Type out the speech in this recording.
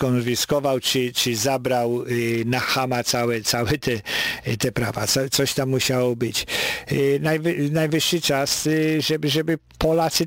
skonfiskował, czy, czy zabrał Y, na Hama całe, całe te, te prawa. Co, coś tam musiało być. Y, najwy, najwyższy czas, y, żeby, żeby Polacy